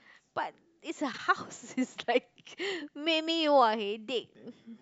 but it's a house it's like make me you were headache